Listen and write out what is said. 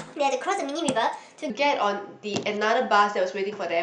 they had to cross the mini river to get on the another bus that was waiting for them